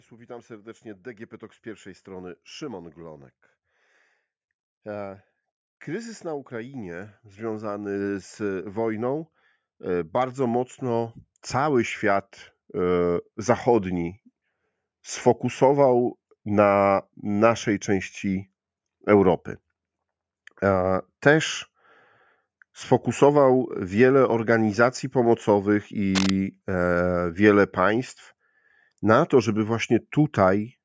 Państwu, witam serdecznie. DGP Tok z pierwszej strony, Szymon Glonek. E, kryzys na Ukrainie związany z wojną e, bardzo mocno cały świat e, zachodni sfokusował na naszej części Europy. Też sfokusował wiele organizacji pomocowych i wiele państw na to, żeby właśnie tutaj